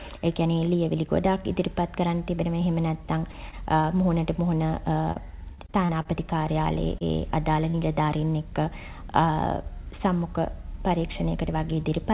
ඒ කියන්නේ ඒ ලියවිලි ගොඩක් ඉදිරිපත් කරන්න තිබෙනවා. එහෙම නැත්නම් මුහුණට මුහුණ තානාපති කාර්යාලයේ ඒ අදාළ නිලධාරීන් එක්ක සම්මුඛ පරීක්ෂණයකට වගේ ඉදිරිපත්